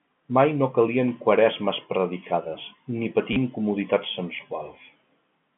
Mai no calien Quaresmes predicades, ni patir incomoditats sensuals.